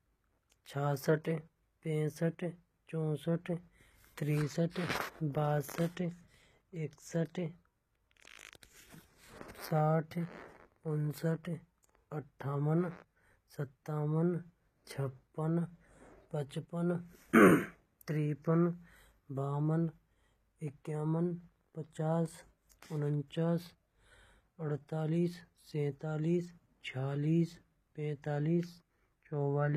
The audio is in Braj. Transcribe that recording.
पैंसठ, चौसठ, तिरसठ, बासठ, इकसठ, साठ, उनसठ, अट्ठावन, सत्तावन, छप्पन, पचपन, तिरपन, बावन। इक्यावन, पचास, उनचास, अड़तालीस, सैंतालीस, छियालिस, पैंतालीस, चौवालीस,